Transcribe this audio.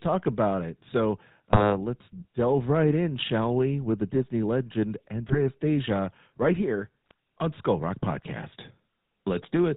talk about it. So uh, let's delve right in, shall we, with the Disney legend Andreas Deja right here on Skull Rock Podcast. Let's do it.